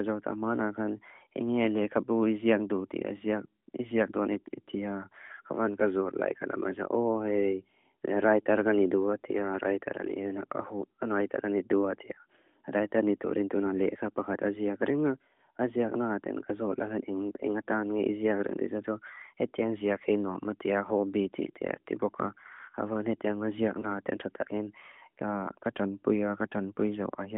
baxaxan, baxaxan, baxaxan, baxaxan, baxaxan, baxaxan, baxaxan, baxaxan, baxaxan, baxaxan, baxaxan, baxaxan, baxaxan, baxaxan, baxaxan, baxaxan, baxaxan, baxaxan, baxaxan, baxaxan, baxaxan, baxaxan, baxaxan, baxaxan, baxaxan, baxaxan, baxaxan, baxaxan, baxaxan, baxaxan, baxaxan, baxaxan, baxaxan, baxaxan, baxaxan, baxaxan, baxaxan, baxaxan, baxaxan, baxaxan, baxaxan, baxaxan, b